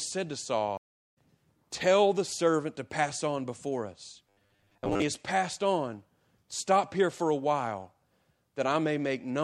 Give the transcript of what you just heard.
said to Saul, Tell the servant to pass on before us. And when he has passed on, stop here for a while, that I may make known